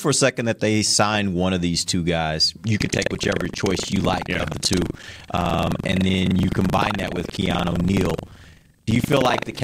for a second that they sign one of these two guys. You could take whichever choice you like yeah. of the two, um, and then you combine that with Keanu Neal. Do you feel like the